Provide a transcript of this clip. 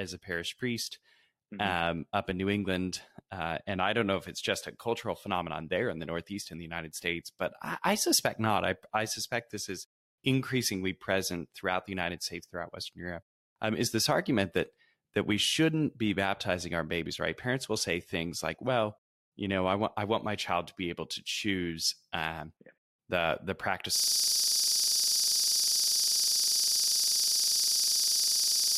as a parish priest mm-hmm. um, up in New England, uh, and I don't know if it's just a cultural phenomenon there in the Northeast in the United States, but I, I suspect not. I, I suspect this is increasingly present throughout the United States, throughout Western Europe. Um, is this argument that that we shouldn't be baptizing our babies, right? Parents will say things like, "Well, you know, I want I want my child to be able to choose um, yeah. the the practice